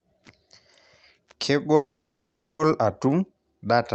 Kegol atum data